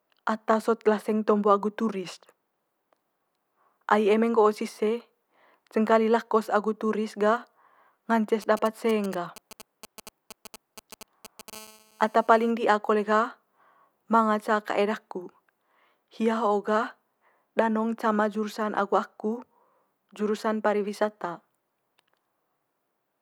ata sot laseng tombo agu turis. Ai eme nggo'os ise cengkali lako's agu turis gah ngance's dapat seng gah. ata paling di'a kole gah manga ca kae daku, hia ho'o gah danong cama jurusan agu aku jurusan pariwisata.